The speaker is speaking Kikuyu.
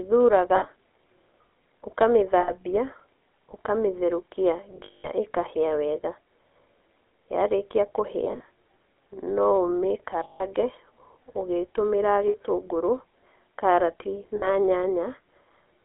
ũmĩthuraga, ũkamĩthambia, ũkamĩtherũkia, nginya ĩkahia wega. Yarĩkia kũhĩa, no ũmĩkarange ũgĩtũmĩra gĩtũngũru, karati nyanya,